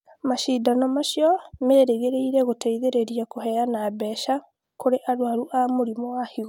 Macindano macio merĩgĩrĩire gũteithĩrĩria kũheana mbeca kũrĩ arũaru a mũrimũ wa higo